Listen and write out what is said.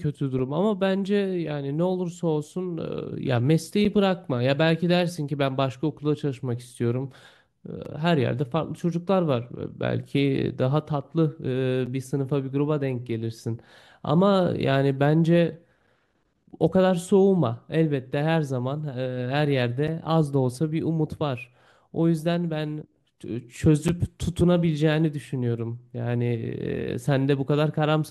kötü durum ama bence yani ne olursa olsun e, ya mesleği bırakma. Ya belki dersin ki ben başka okulda çalışmak istiyorum. E, Her yerde farklı çocuklar var. E, Belki daha tatlı e, bir sınıfa bir gruba denk gelirsin. Ama yani bence o kadar soğuma. Elbette her zaman e, her yerde az da olsa bir umut var. O yüzden ben ç- çözüp tutunabileceğini düşünüyorum. Yani e, sen de bu kadar karamsar